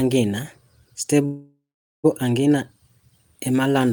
angina: Stable angina e ma landore